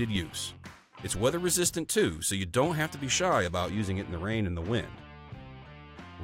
use. It's weather resistant too, so you don't have to be shy about using it in the rain and the wind.